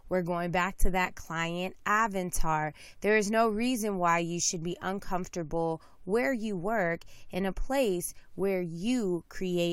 We're going back to that client avatar. There is no reason why you should be uncomfortable where you work in a place where you create